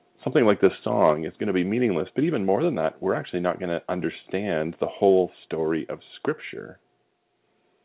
something like this song is going to be meaningless. But even more than that, we're actually not going to understand the whole story of Scripture